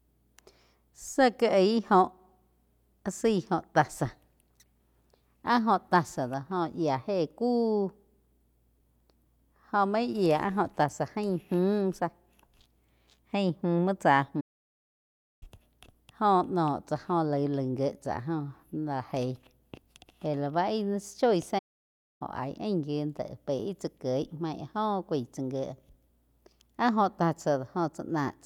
Zá ká aig óh áh zaih óh tasa, áh óh tasa do óh yíah éh kúh jo maín yía áh óh tasa ain múh záh áun múh muo tsá joh noh tsá joh laig, liagg gié tsá áh joh lá geíh pe lá ih shoi zein óh aig ain gi déh peh íh tsá kieg máh áh go cúaig tsá gie áh góh tasa do jóh tsá náh